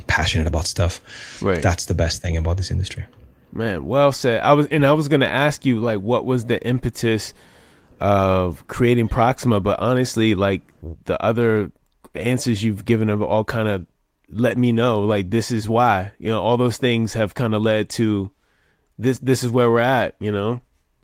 passionate about stuff. Right. That's the best thing about this industry. Man, well said. I was and I was gonna ask you like what was the impetus of creating Proxima, but honestly, like the other answers you've given have all kind of let me know like this is why. You know, all those things have kind of led to this this is where we're at, you know?